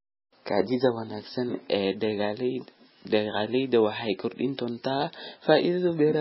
Kaydinta wanaagsan ee dalagyada waxay kordhin doontaa faa'iidada